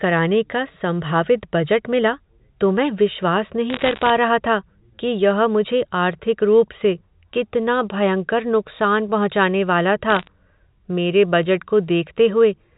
कराने का संभावित बजट मिला तो मैं विश्वास नहीं कर पा रहा रहा था कि यह मुझे आर्थिक रूप से कितना भयंकर नुक्सान पहुँचाने वाला था। मेरे बजट को देखते हुए